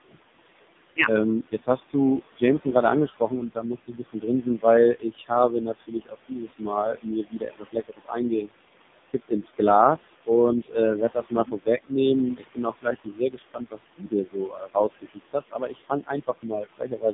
cool. Ja. Ähm, jetzt hast du Jameson gerade angesprochen und da musste ich ein bisschen grinsen, weil ich habe natürlich auch dieses Mal mir wieder etwas Leckeres eingeschickt kippt ins Glas und äh, werde das mal mhm. vorwegnehmen. Ich bin auch gleich sehr gespannt, was du dir so äh, rausgesucht hast, aber ich fange einfach mal frecherweise